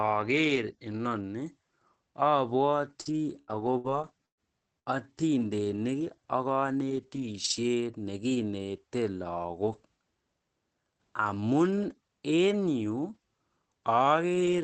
ndogeer inoni, obwoti agobo otindenik iih ak konetisyeet neginete lagook amuun en yu ogere